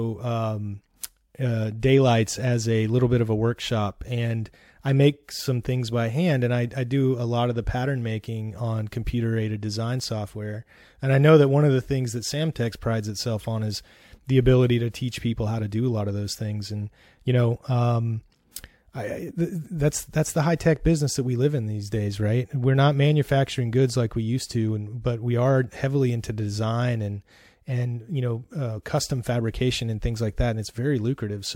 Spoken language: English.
um, uh, daylights as a little bit of a workshop and I make some things by hand and I, I do a lot of the pattern making on computer aided design software. And I know that one of the things that Samtex prides itself on is the ability to teach people how to do a lot of those things. And, you know, um, I, th- that's that's the high tech business that we live in these days, right? We're not manufacturing goods like we used to, and but we are heavily into design and and you know uh, custom fabrication and things like that and it's very lucrative